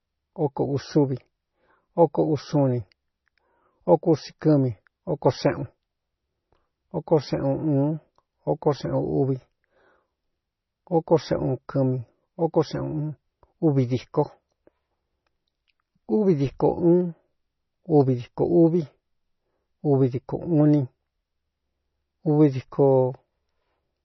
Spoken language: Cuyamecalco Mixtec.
óko ūsúvi ó koo usuu ni óku si kɨmi óko seꞌun óko seꞌun uun ó ko seꞌun uvi óko seꞌꞌuun kɨmi ó ko seꞌun uvi dīko uvi diko uun uvi dikō uvi uvi dkō uun ni uvi diko.